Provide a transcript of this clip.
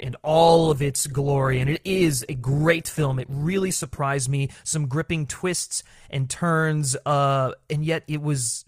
and all of its glory and it is a great film. It really surprised me, some gripping twists and turns uh and yet it was